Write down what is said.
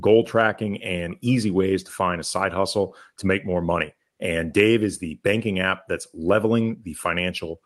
goal tracking, and easy ways to find a side hustle to make more money. And Dave is the banking app that's leveling the financial